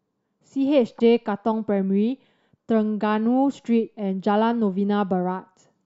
C H J Katong Primary Trengganu Street and Jalan Novena Barat